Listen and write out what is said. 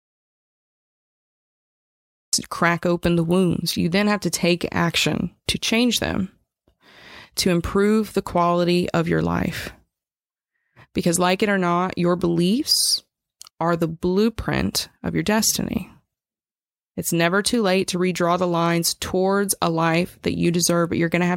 just crack open the wounds. You then have to take action to change them, to improve the quality of your life. Because, like it or not, your beliefs are the blueprint of your destiny. It's never too late to redraw the lines towards a life that you deserve, but you're going to have